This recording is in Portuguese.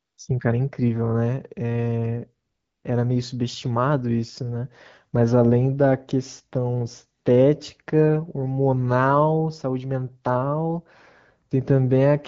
Sim, cara, é incrível, né? É, Era meio subestimado isso, né? Mas além da questão estética, hormonal, saúde mental. Tem também a